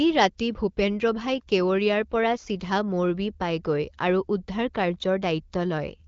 ৰাতি ভূপেন্দ্ৰভাই কেৱড়িয়াৰ পৰা চিধা মোৰবি পায়গৈ আৰু উদ্ধাৰ কাৰ্যৰ দায়িত্ব লয়।